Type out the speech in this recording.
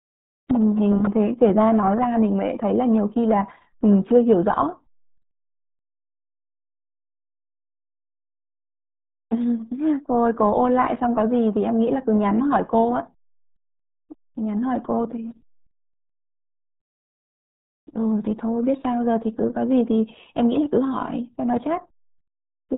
ừ, mình thế kể ra nói ra mình mới thấy là nhiều khi là mình chưa hiểu rõ Ừ, thôi cố ôn lại xong có gì thì em nghĩ là cứ nhắn hỏi cô á nhắn hỏi cô thì ừ thì thôi biết sao giờ thì cứ có gì thì em nghĩ là cứ hỏi cho nó chắc chứ